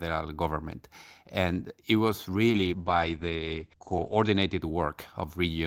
federal government. And it was really by the coordinated work of regions